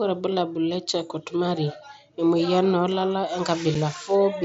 ibulabul le charcot marie emoyian olala enkabilae 4B2?